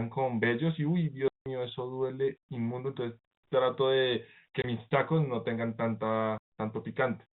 con vellos y uy, Dios mío, eso duele inmundo. Entonces trato de que mis tacos no tengan tanta, tanto picante.